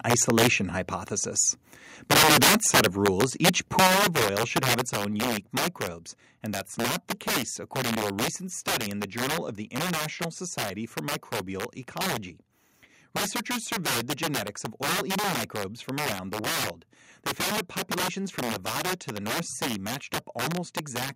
isolation hypothesis. But under that set of rules, each pool of oil should have its own unique microbes, and that's not the case according to a recent study in the Journal of the International Society for Microbial Ecology researchers surveyed the genetics of oil eating microbes from around the world. They found that populations from Nevada to the North Sea matched up almost exactly.